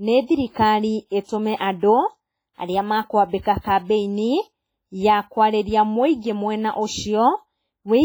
nĩ thirikari ĩtũme andũ, arĩa mekwambĩka kambĩinĩ ya kwarĩria mũingĩ mwena ũcio ,